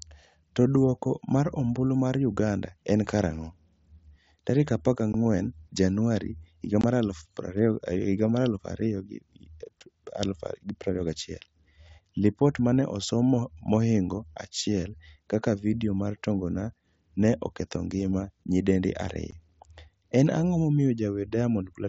To duoko mar ombulu mar uganda en karang'o?14 Januari 2021Lipot mane osom mohingo 1 kaka video mar tongona ne oketho ngima nyidendi 2. en ang'o momiyo jawer Diamond